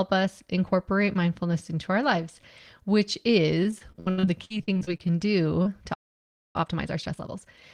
us incorporate mindfulness into our lives, which is one of the key things we can do to optimize our stress levels.